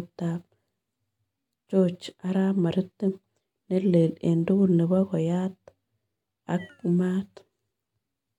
George arap maritim nelel eng' tugul nebo koyat ak maat